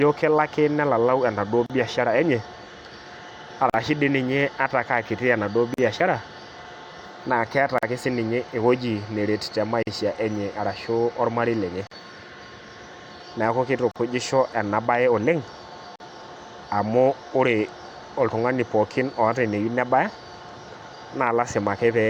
kelo ade nelalau enaduo biashara enye arashu dii nye ata aakiti inabiiashara keeta akeenye ewueji naret maisha enye arashu oremarei lenye neaku kitukujisho enabae oleng amu ore oltungani pookin otaa eniga abaya na lasima ake